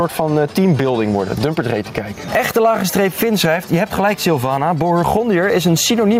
soort van uh, teambuilding worden. Dumpertree te kijken. Echte lage streep Vin schrijft, je hebt gelijk Silvana, Borgondier is een synoniem